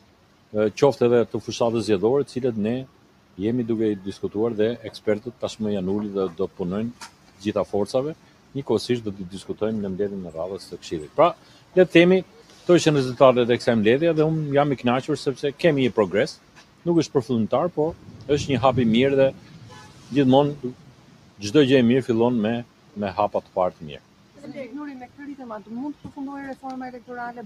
qofte dhe të fushatës zjedhore, cilët ne jemi duke i diskutuar dhe ekspertët tashmë janë ullë dhe do të punojnë gjitha forcave, një kosisht do të diskutojmë në mbledin në radhës të këshirit. Pra, le të themi, të ishën rezultatet e kësa mbledhja dhe unë jam i knaqër sepse kemi një progres, nuk është përfundimtar, po është një hapi mirë dhe gjithmonë gjithdoj gjë e mirë fillon me, me hapat të partë mirë. A të mund të përfundoj reforma elektorale